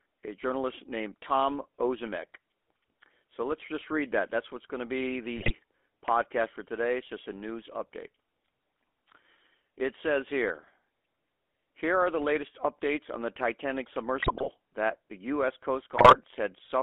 a journalist named Tom Ozimek. So let's just read that. That's what's going to be the podcast for today. It's just a news update. It says here Here are the latest updates on the Titanic submersible that the U.S. Coast Guard said